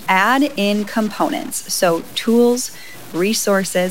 add in components. So, tools, resources,